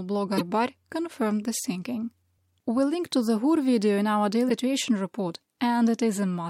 blogger Rybar, confirmed the sinking. We link to the Hur video in our daily situation report, and it is a must